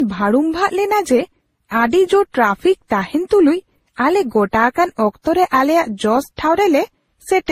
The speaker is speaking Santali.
ᱵᱷᱟᱹᱲᱩᱢᱵᱟᱜ ᱞᱮᱱᱟ ᱡᱮ ᱟᱹᱰᱤ ᱡᱳᱨ ᱴᱨᱟᱯᱷᱤᱠ ᱛᱟᱦᱮᱱ ᱛᱩᱞᱩᱡ, ᱟᱞᱮ ᱜᱚᱴᱟ ᱟᱠᱟᱱ ᱚᱠᱛᱚᱨᱮ ᱟᱞᱮᱭᱟᱜ ᱡᱚᱥ ᱴᱷᱟᱶ ᱨᱮᱞᱮ ᱥᱮᱴᱮᱨ